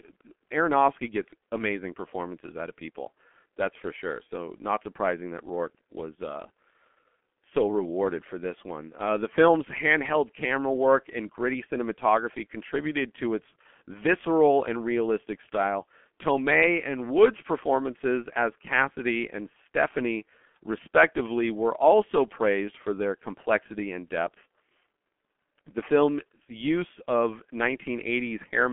Aronofsky gets amazing performances out of people. That's for sure. So not surprising that Rourke was uh, so rewarded for this one. Uh, the film's handheld camera work and gritty cinematography contributed to its visceral and realistic style. Tomei and Wood's performances as Cassidy and Stephanie, respectively, were also praised for their complexity and depth. The film's use of 1980s hair